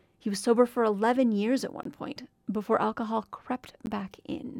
He was sober for 11 years at one point before alcohol crept back in.